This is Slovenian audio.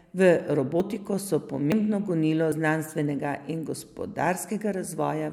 v robotiko so pomembno gonilo znanstvenega in gospodarskega razvoja